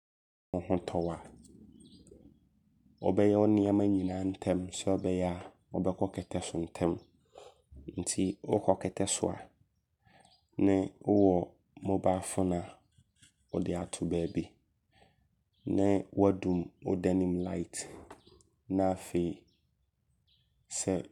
wo ho tɔ wo a. Wobɛyɛ wo nneɛma nyinaa ntɛm. Sɛ ɔbɛyɛ a wobɛkɔ kɛtɛ si ntɛm. Nti wokɔ so a ne wowɔ mobile phone a wode ato baabi ne wadum wo danemu light. Na afei sɛ